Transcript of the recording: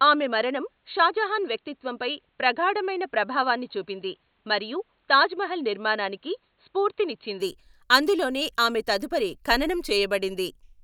ఆమె మరణం షాజహాన్ వ్యక్తిత్వంపై ప్రగాఢమైన ప్రభావాన్ని చూపింది, మరియు తాజ్ మహల్ నిర్మాణానికి స్ఫూర్తిని యిచ్చింది, అందులోనే ఆమె తదుపరి ఖననం చేయబడింది.